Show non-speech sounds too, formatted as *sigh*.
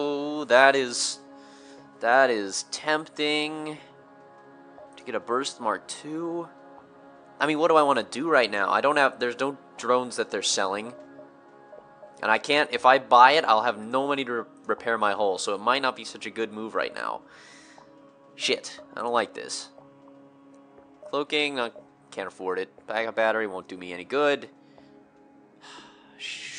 Oh, that is. That is tempting. To get a burst mark 2. I mean, what do I want to do right now? I don't have. There's no drones that they're selling. And I can't. If I buy it, I'll have no money to re repair my hull, so it might not be such a good move right now. Shit, I don't like this. Cloaking, can't afford it. Backup battery won't do me any good. *sighs* Shoot.